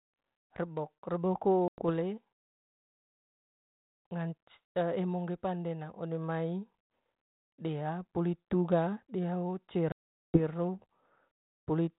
rebok, rebok hoo kole ngance emong koe panden a one mai dea poli hitu ga dea dea hoo cero cero poli